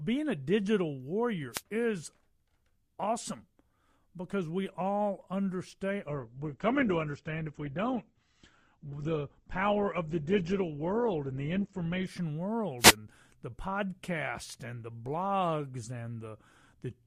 being a digital warrior is awesome because we all understand, or we're coming to understand, if we don't, the power of the digital world and the information world and the podcast and the blogs and the the